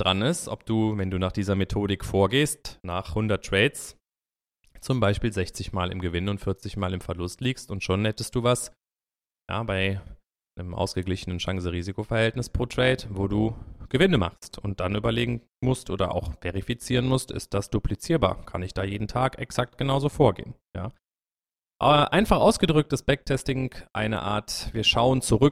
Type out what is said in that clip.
dran ist, ob du, wenn du nach dieser Methodik vorgehst, nach 100 Trades zum Beispiel 60 Mal im Gewinn und 40 Mal im Verlust liegst und schon hättest du was, ja, bei einem ausgeglichenen Chance-Risiko-Verhältnis pro Trade, wo du Gewinne machst und dann überlegen musst oder auch verifizieren musst, ist das duplizierbar? Kann ich da jeden Tag exakt genauso vorgehen? Ja. Aber äh, einfach ausgedrückt ist Backtesting eine Art, wir schauen zurück